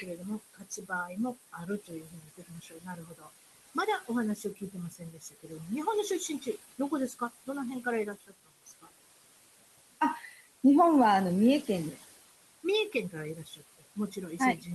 れども、勝 つ場合もあるというふうに言っときましょう。なるほど。まだお話を聞いてませんでしたけれども、日本の出身地、どこですかどの辺からいらっしゃったんですかあ、日本はあの、三重県です。三重県からいらっしゃって、もちろん伊勢神宮、は